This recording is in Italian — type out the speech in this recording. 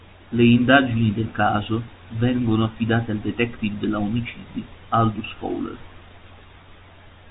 Le indagini del caso vengono affidate al detective della Omicidi Aldous Fowler.